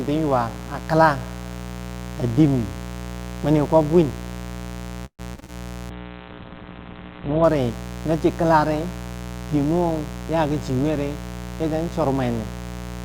suwe yuwa kila, a dim, bwini gomb win, wori, no chi kila di, fiyen mu yaki chiyedi, chan chorbwen